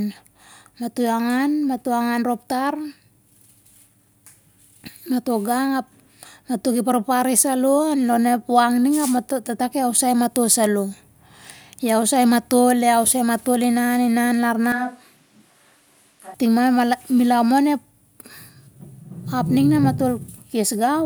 mato angan mato angan rop tar mato gang ap mato ki parpar is salo onep wang ning ap mato tata ki ausai mato salo, i ausai matol i ausai matol inan inan larna ap katim ma milau ma onep ap ning namatol kes gau